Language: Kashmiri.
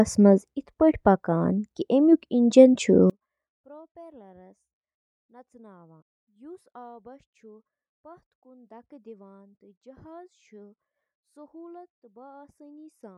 بند جاے یۄس گرم ماحولس سۭتۍ انٛدۍ پٔکۍ کھٮ۪ن رننہٕ خٲطرٕ گرمی ہُنٛد استعمال چھِ کران۔ اوون چُھ کھین پکنہٕ تہٕ نمی ہٹاونہٕ خٲطرٕ مُنٲسِب درجہ حرارت، نمی تہٕ گرمی ہُنٛد بہاؤ